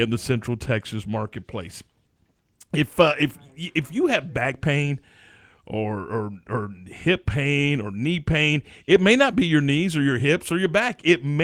in the Central Texas marketplace. If uh, if if you have back pain, or, or, or hip pain or knee pain. It may not be your knees or your hips or your back. It may